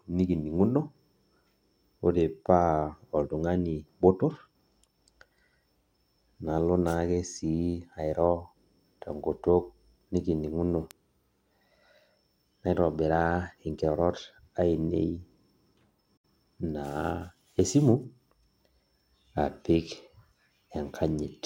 nikining'uno, ore paa oltung'ani botor, nalo naake si airo tenkutuk nikining'uno. Naitobiraa inkirorot ainei naa esimu, apik enkanyit.